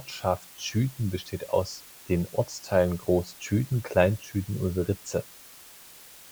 Ortschaft Chüden besteht aus den Ortsteilen Groß Chüden, Klein Chüden und Ritze.